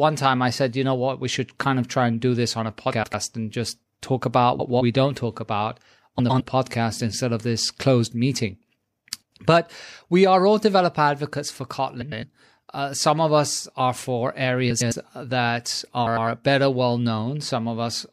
one time I said, you know what, we should kind of try and do this on a podcast and just talk about what we don't talk about on the podcast instead of this closed meeting. But we are all developer advocates for Kotlin. Uh, some of us are for areas that are better well known. Some of us